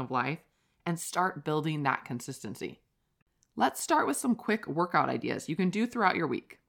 of life and start building that consistency? Let's start with some quick workout ideas you can do throughout your week.